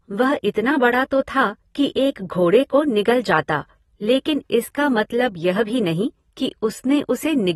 वह इतना बड़ा तो था कि एक घोड़े को निगल जाता, लेकिन इसका मतलब यह भी नहीं कि उसने उसे निगल